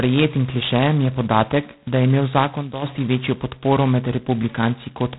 sprejetim klišejem je podatek, da je imel zakon dosti večjo podporo med republikanci kot